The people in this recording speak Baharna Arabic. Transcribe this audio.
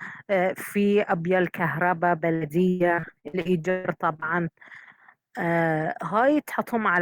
ايه في ابيال كهربا بلدية الايجار طبعا ايه هاي تحطهم على